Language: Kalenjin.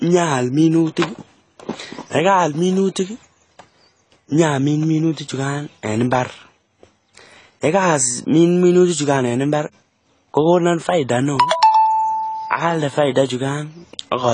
inyonayal minutik yekarayal minutik inyonamin minutik chukan en imbar yekamin minutik en imbar kokonon faida neon ayalde faida ichukan